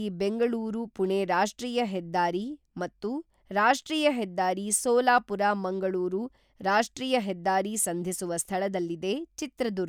ಬೆಂಗಳೂರುಪುಣೆ ರಾಷ್ಟ್ರೀಯ ಹೆದ್ದಾರಿ ಮತ್ತು ರಾಷ್ಟ್ರೀಯ ಹೆದ್ದಾರಿ ಸೋಲಾಪುರ ಮಂಗಳೂರು ರಾಷ್ಟ್ರೀಯ ಹೆದ್ದಾರಿ ಸಂಧಿಸುವ ಸ್ಥಳದಲ್ಲಿದೆ ಚಿತ್ರದುರ್ಗ